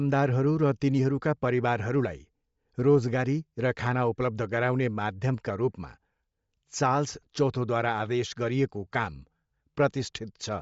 कामदारहरू र तिनीहरूका परिवारहरूलाई रोजगारी र खाना उपलब्ध गराउने माध्यमका रूपमा चार्ल्स चौथोद्वारा आदेश गरिएको काम प्रतिष्ठित छ।